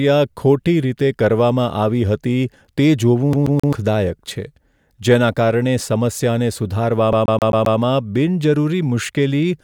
ખોટી રીતે કરવામાં આવી હતી તે જોવું દુઃખદાયક છે, જેના કારણે સમસ્યાને સુધારવામાં બિનજરૂરી મુશ્કેલી